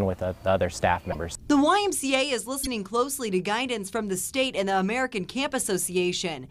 with the other staff members. The YMCA is listening closely to guidance from the state and the American Camp Association.